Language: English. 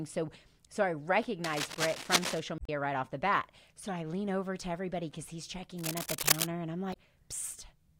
So. So I recognized Britt from social media right off the bat. So I lean over to everybody because he's checking in at the counter, and I'm like, "Psst,